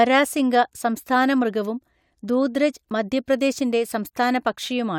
ബരാസിംഗ സംസ്ഥാന മൃഗവും ദൂദ്രജ് മധ്യപ്രദേശിന്റെ സംസ്ഥാന പക്ഷിയുമാണ്.